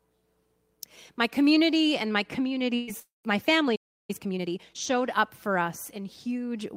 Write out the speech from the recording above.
My community and my community's, my family's community showed up for us in huge